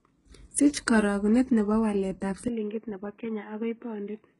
Siich karogunet ne po waletap silingit ne po kenya agoi paunit